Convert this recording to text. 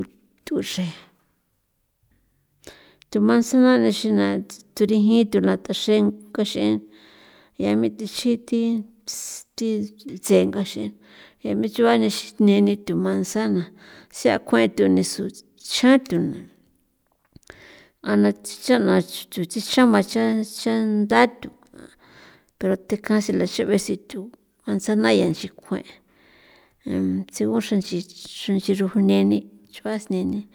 thoxre tho manzana nexina turigin tho la xrajen nkaxeꞌe mea na thixi thi thi tse ngaxiꞌin yaa mechoꞌa thixin thi thitse ngaxiꞌin chroꞌa mexin neni thu manzana tsia kueꞌe tho mexin chjan thu ana tsichaꞌna thi xama xa xa ndathu kathi kjan xao thi manzana ya nchi kjue tsigu xranch'i xranch'i ruju neni ch'uas neni